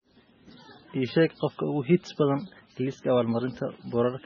ii sheeg qofka ugu hits badan liiska abaal marinta boorarka